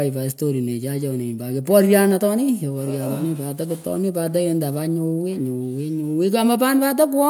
pat storinechan chonih pat kaporyan atonih kaporyon atonih pat taktonih badae endah pat nyohwih nyowih kama pan pat tekwoh